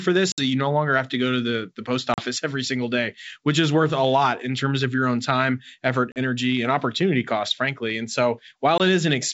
for this that you no longer have to go to the, the post office every single day, which is worth a lot in terms of your own time, effort, energy, and opportunity cost, frankly. And so while it is an